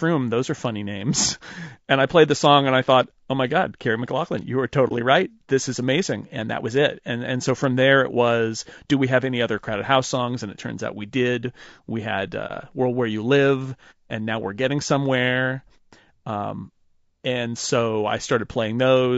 Froom, those are funny names. and I played the song and I thought, oh my God, Carrie McLaughlin, you were totally right. This is amazing. And that was it. And and so from there it was, do we have any other Crowded House songs? And it turns out we did. We had uh, World Where You Live, and now we're getting somewhere. Um, and so I started playing those